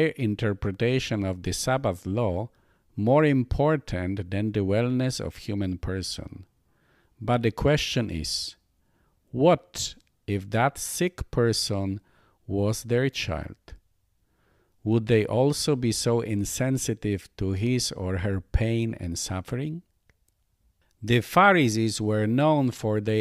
interpretation of the Sabbath law more important than the wellness of human person. But the question is, what if that sick person was their child? Would they also be so insensitive to his or her pain and suffering? The Pharisees were known for their